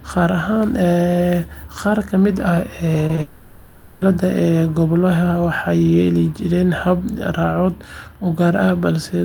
Qaar ka mid ah dowlad-goboleedyada waxay leeyihiin hab-raacyo u gaar ah, balse